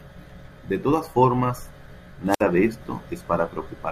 De todas formas, nada de esto es para preocuparse".